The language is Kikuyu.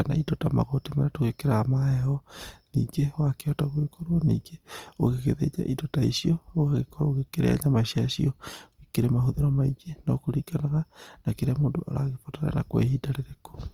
kana indo ta magoti marĩa tũgĩkagĩra ma heho. Ningĩ wakĩhota gũgĩ korwo ningĩ ũgĩgĩ thĩnja indo ta icio ũgagĩ korwo ũkĩrĩa nyama cia cio. Ikĩrĩ mahũthĩro maingĩ no kũringanaga na kĩrĩa mũndũ aragĩbatara na kwa ihinda rĩrĩkũ.